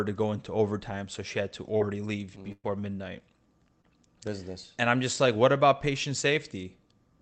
to go into overtime, so she had to already leave mm before midnight. Business. And I'm just like, what about patient safety?